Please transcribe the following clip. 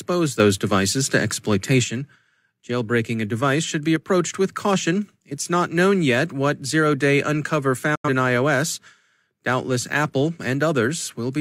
expose those devices to exploitation. Jailbreaking a device should be approached with caution. It's not known yet what Zero Day Uncover found in iOS. Doubtless Apple and others will be